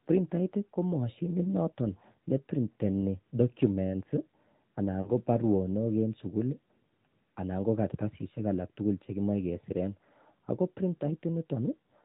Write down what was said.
printait ko mashinit noton neprintenii documents anan ko baruonok eng sukul anan ko kartasisiek alaktugul chekimoche kesiren. Ako printait initon